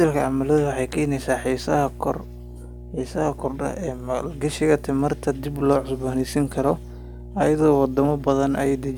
cimiladu waxay keenaysaa xiisaha korodhka ee maalgashiga tamarta dib loo cusboonaysiin karo, iyadoo waddamo badan ay